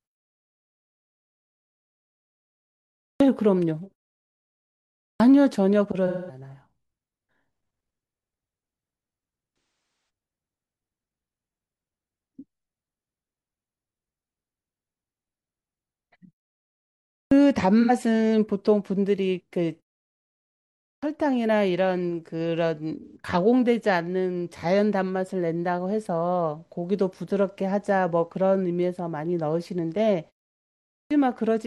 네, 그럼요. 아니요, 전혀 그렇지 않아요. 그 단맛은 보통 분들이 그 설탕이나 이런 그런 가공되지 않는 자연 단맛을 낸다고 해서 고기도 부드럽게 하자 뭐 그런 의미에서 많이 넣으시는데 굳이 막 그러진